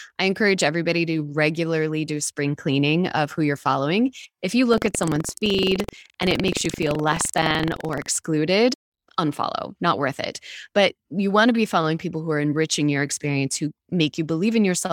I encourage everybody to regularly do spring cleaning of who you're following. If you look at someone's feed and it makes you feel less than or excluded, unfollow, not worth it. But you want to be following people who are enriching your experience, who make you believe in yourself